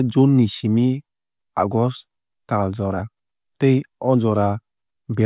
june ni simi august tal jora tei o jora